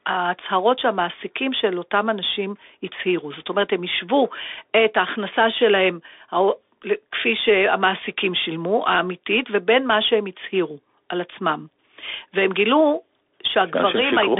ההצהרות שהמעסיקים של אותם אנשים הצהירו. זאת אומרת, הם השוו את ההכנסה שלהם, כפי שהמעסיקים שילמו, האמיתית, ובין מה שהם הצהירו על עצמם. והם גילו שהגברים הייתה